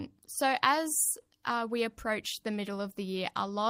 So, as uh, we approach the middle of the year, a lot